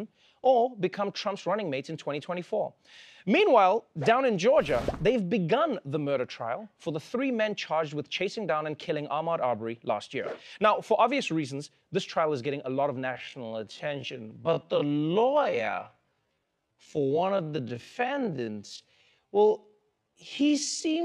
or become Trump's running mate in 2024. Meanwhile, down in Georgia, they've begun the murder trial for the three men charged with chasing down and killing Ahmaud Arbery last year. Now, for obvious reasons, this trial is getting a lot of national attention, but the lawyer for one of the defendants, well, he seems